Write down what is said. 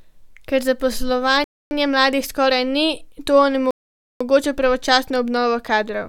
Ker zaposlovanja mladih skoraj ni, to onemogoča pravočasno obnovo kadrov.